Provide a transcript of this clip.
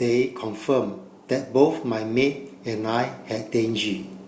day confirm that both my maid and I had